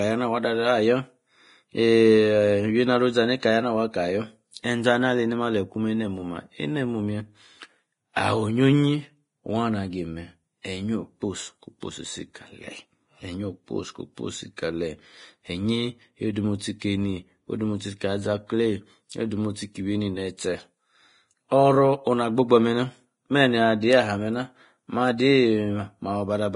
ka-yaa. waa yor eeh iwi-enor alo-oriȝei aha ni kah yaa anar. waka ka yor eȝe-ani. alini ale-kume. eneme omoa. eneme omu-ya. ahh. oyio-yie waah na-gi gimme. ehie. okposi. kposi-isi kaleh. ehie okposi-kposi-si de-kaleh. echie. ewosh ode-mostie. keni. wooh odemostie. kali-zakleh. ewooh odemostie key. íwí-eni. neh-tie. oro. onu-na gbor-gba menah. emme na-adey aha menah. maah. adeyi. obadabadeyi